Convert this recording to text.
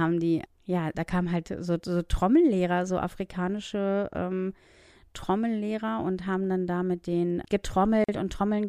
haben die, ja, da kamen halt so, so Trommellehrer, so afrikanische ähm, Trommellehrer und haben dann da mit denen getrommelt und Trommeln